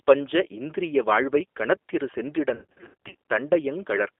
இந்த்ரியவாழ்வைக் கணத்திற் சென்றிடந்திருத்தித் தண்டையங்கழற்கு